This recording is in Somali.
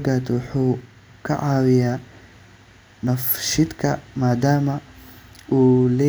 yoghurt wuxuu ka caawiyaa dheefshiidka maadaama uu